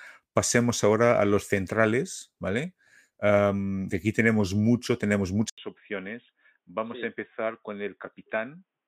Pasemos ahora a los centrales, ¿vale? aquí tenemos mucho, tenemos muchas opciones. Vamos a empezar con el capitán,